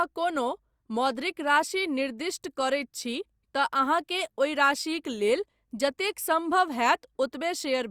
कोनो मौद्रिक राशि निर्दिष्ट करैत छी तऽ अहाँकेँ ओहि राशिक लेल जतेक सम्भव होयत ओतबे शेयर